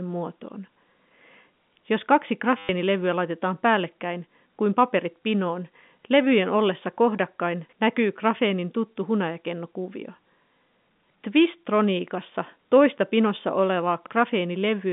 muotoon. Jos kaksi grafeenilevyä laitetaan päällekkäin, kuin paperit pinoon, levyjen ollessa kohdakkain näkyy grafeenin tuttu hunajakennokuvio – Twistroniikassa toista pinossa olevaa grafeenilevyä